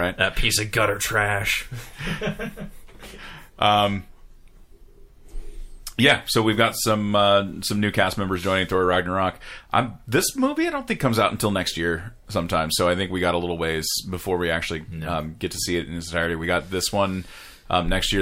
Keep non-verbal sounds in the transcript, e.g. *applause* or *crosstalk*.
right, that piece of gutter trash. *laughs* um, yeah, so we've got some uh, some new cast members joining Thor Ragnarok. I'm, this movie I don't think comes out until next year sometime, so I think we got a little ways before we actually no. um, get to see it in its entirety. We got this one um, next year.